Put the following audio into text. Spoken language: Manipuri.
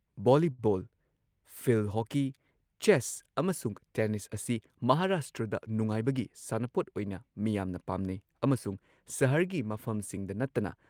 ꯚꯣꯂꯤꯕꯣꯜ, ꯐꯤꯜꯗ ꯍꯣꯀꯤ, ꯆꯦꯁ, ꯑꯃꯁꯨꯡ ꯇꯦꯅꯤꯁ ꯑꯁꯤ ꯃꯍꯥꯔꯥꯁꯇ꯭ꯔꯗ ꯅꯨꯡꯉꯥꯏꯕꯒꯤ ꯁꯥꯟꯅꯄꯣꯠ ꯑꯣꯏꯅ ꯃꯤꯌꯥꯝꯅ ꯄꯥꯝꯅꯩ, ꯑꯃꯁꯨꯡ ꯁꯍꯔꯒꯤ ꯃꯐꯝꯁꯤꯡꯗ ꯅꯠꯇꯅ